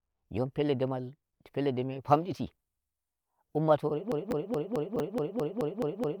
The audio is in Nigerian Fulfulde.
jon fellel ndemal to fellel ndemal famtidi ummatore